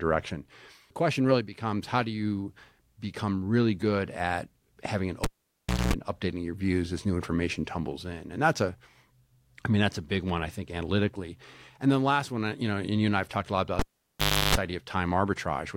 direction. The question really becomes, how do you, become really good at having an and updating your views as new information tumbles in. And that's a I mean, that's a big one, I think, analytically. And then last one, you know, and you and I have talked a lot about idea of time arbitrage,